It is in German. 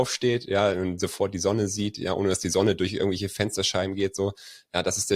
aufsteht, ja, und sofort die Sonne sieht, ja, ohne dass die Sonne durch irgendwelche Fensterscheiben geht, so, ja, das ist der